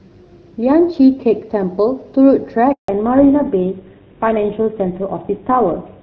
Lian Chee Kek Temple Turut Track and Marina Bay Financial Centre Office Tower